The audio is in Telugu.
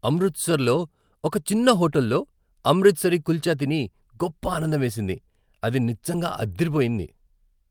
అమృత్సర్లో ఒక చిన్న హోటల్లో అమ్రిత్సరి కుల్చా తిని గొప్ప ఆనందమేసింది. అది నిజంగా అదిరిపోయింది.